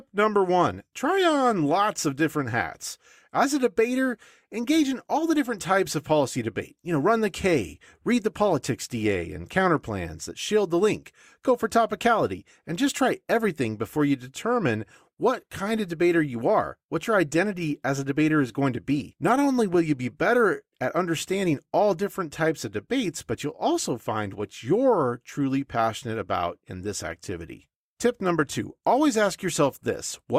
number one try on lots of different hats. As a debater, engage in all the different types of policy debate. You know, run the K, read the politics DA and counterplans that shield the link, go for topicality, and just try everything before you determine what kind of debater you are, what your identity as a debater is going to be. Not only will you be better at understanding all different types of debates, but you'll also find what you're truly passionate about in this activity. Tip number two always ask yourself this what